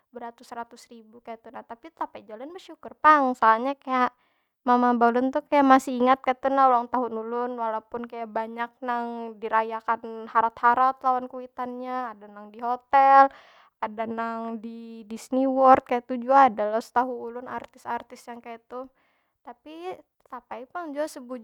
beratus- ratus ribu kaytu nah. Tapi tetap ai jua ulun besyukur pang, soalnya kaya, mama abah ulun tu kaya masih ingat kaytu nah ulang tahun ulun. Walaupun kaya banyak nang dirayakan harat- harat lawan kuitannya. Ada nang di hotel, ada nang di disney world, kaytu jua ada lo setau ulun artis- artis yang kaytu. Tapi, tetap ai pang jua sebujurnya